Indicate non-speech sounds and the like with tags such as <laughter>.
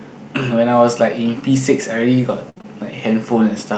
<coughs> when I was like in P six I already got like handphone and stuff